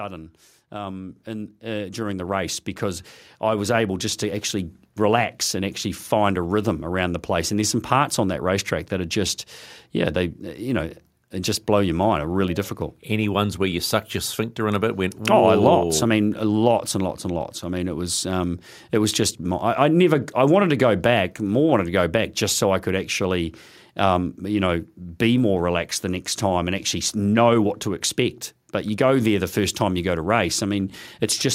sudden um, in, uh, during the race because I was able just to actually relax and actually find a rhythm around the place. And there's some parts on that racetrack that are just, yeah, they, you know, and just blow your mind are really difficult. Any ones where you sucked your sphincter in a bit? Went oh, Whoa. oh, lots. I mean, lots and lots and lots. I mean, it was um, it was just I, I, never I wanted to go back. More wanted to go back just so I could actually. Um, you know, be more relaxed the next time and actually know what to expect but you go there the first time you go to race. I mean, it's just